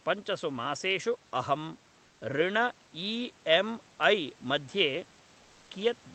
पञ्चसुमासेषु अहं ऋण E M I मध्ये कियत्